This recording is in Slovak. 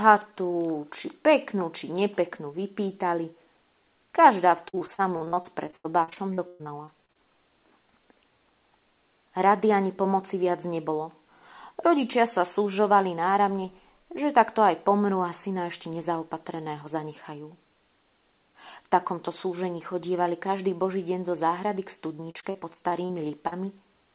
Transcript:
bohatú, či peknú, či nepeknú vypýtali, každá v tú samú noc pred sobášom dokonala. Rady ani pomoci viac nebolo. Rodičia sa súžovali náramne, že takto aj pomru a syna ešte nezaopatreného zanechajú. V takomto súžení chodívali každý boží deň do záhrady k studničke pod starými lípami